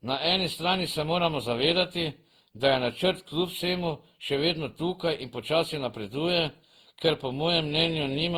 Na eni strani se moramo zavedati, da je načrt kljub vsemu še vedno tukaj in počasi napreduje, ker po mojem mnenju nimamo